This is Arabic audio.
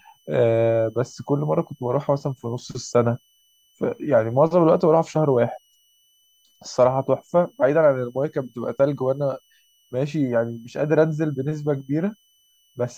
آه بس كل مره كنت بروح مثلا في نص السنه ف يعني معظم الوقت بروح في شهر واحد الصراحه تحفه بعيدا عن المايه كانت بتبقى تلج وانا ماشي يعني مش قادر انزل بنسبه كبيره بس